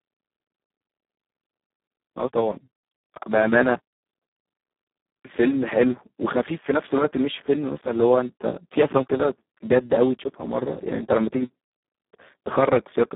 اه طبعا بأمانة الفيلم حلو وخفيف في نفس الوقت مش فيلم مثلا اللي هو انت في افلام كده جد قوي تشوفها مرة يعني انت لما تيجي تخرج سياق